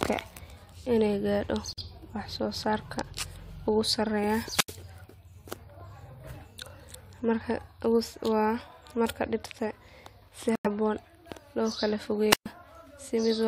inay gaadho wax soo saarka ugu sarreeya waa marka dhirta si habboon loo kala fogeeyo si mid